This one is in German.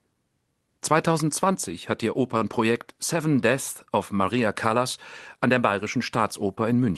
2020 hat ihr Opernprojekt Seven Deaths of Maria Callas an der Bayerischen Staatsoper in München